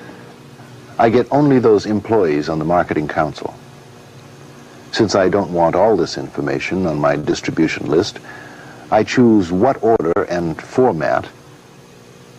I get only those employees on the Marketing Council. Since I don't want all this information on my distribution list, I choose what order and format,